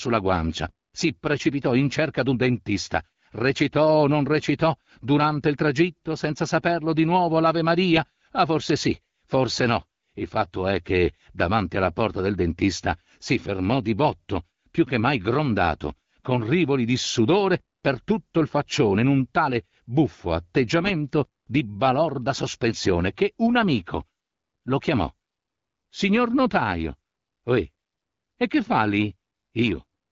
sulla guancia, si precipitò in cerca d'un dentista. Recitò o non recitò, durante il tragitto, senza saperlo di nuovo, l'Ave Maria? Ah, forse sì, forse no. Il fatto è che, davanti alla porta del dentista, si fermò di botto, più che mai grondato, con rivoli di sudore per tutto il faccione in un tale buffo atteggiamento di balorda sospensione che un amico lo chiamò. Signor notaio. Uè, e che fa lì? Io?